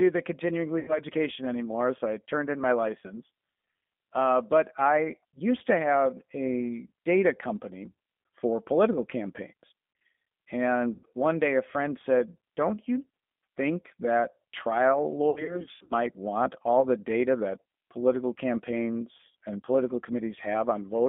do the continuing legal education anymore, so I turned in my license. Uh, but I used to have a data company for political campaigns, and one day a friend said, "Don't you think that trial lawyers might want all the data that political campaigns and political committees have on